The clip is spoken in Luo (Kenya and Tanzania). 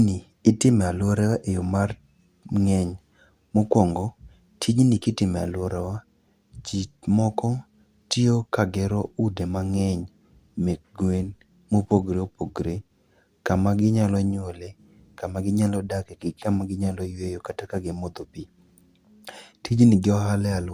itimo e alworawa e yo mar, ng'eny. Mokwongo, tijni kitimo e alworawa, ji moko tiyo ka gero ute mang'eny mek gwen mopogore opogore kama ginyalo nyuole, kama ginyalo dakie, gi kama ginyalo yweyo kata ka gimodho pi. Tijni, jo ohala e